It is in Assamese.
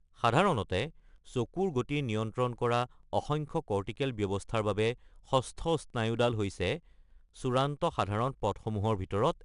সাধাৰণতে চকুৰ গতি নিয়ন্ত্ৰণ কৰা অসংখ্য কৰ্টিকেল ব্যৱস্থাৰ বাবে ষষ্ঠ স্নায়ুডাল হৈছে চূড়ান্ত সাধাৰণ পথসমূহৰ ভিতৰত